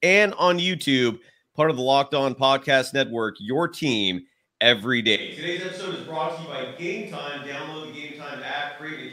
and on YouTube, part of the Locked On Podcast Network, your team every day. Today's episode is brought to you by Game Time. Download the Game Time app, create an